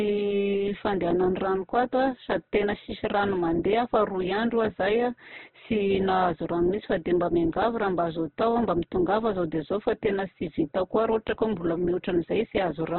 ny fandehanan'ny ranoko ato a, sady tena tsisy rano mandeha fa roy andro aho zay tsy nahazo rano mihitsy fa dia mba miangavy raha azo atao, mba mitongava zao dia zao fa tena tsy vita koa raha ohatra ka mbola mihoatra an'izay tsy hahazo